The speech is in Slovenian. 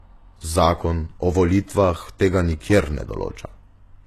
Zakon o volitvah tega nikjer ne določa.